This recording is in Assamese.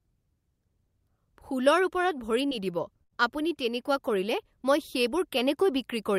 ফুলৰ ওপৰত ভৰি নিদিব! আপুনি তেনেকুৱা কৰিলে মই সেইবোৰ কেনেকৈ বিক্ৰী